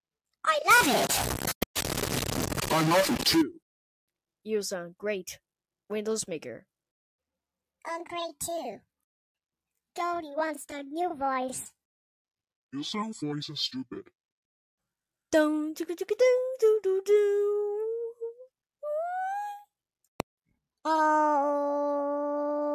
I love it. I love it too. You sound great, Windows Maker. I'm great too. Goldie wants the new voice. Your sound voice is stupid. Don't do do do do do. Oh